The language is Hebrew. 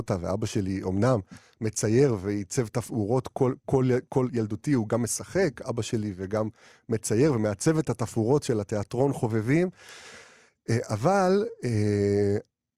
אותה, ואבא שלי אמנם מצייר ועיצב תפאורות, כל, כל, כל ילדותי הוא גם משחק, אבא שלי וגם מצייר ומעצב את התפאורות של התיאטרון חובבים, uh, אבל uh,